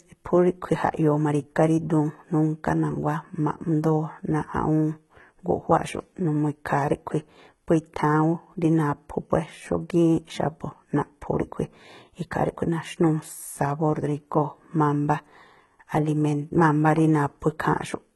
phú ríꞌkhui̱ jaꞌyoo ma̱ri̱gá rí duun. Núnká na̱nguá ma̱ꞌndóó náa̱ꞌ awúún guꞌjuáꞌxu̱ꞌ, numuu ikhaa ríꞌkhui̱ phú i̱tháán ú rí naphú. Pue xógíínꞌ xa̱bu̱ naꞌphu̱ ríꞌkhui̱, ikhaa ríꞌkhui̱ naxnúú sabór drígóo̱ mámbá alimén mámbá rí naphú ikháa̱nꞌxu̱ꞌ.